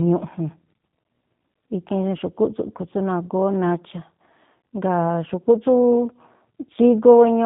ñu̱ꞌju̱n, ikhiin xu̱kúꞌ tsúꞌkhui̱ tsú nagóó nacha̱. Jngáa̱ xu̱kú tsú, tsígóó wéñúúꞌ